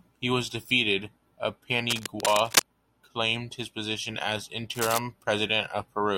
He was defeated, a Paniagua claimed his position as Interim President of Peru.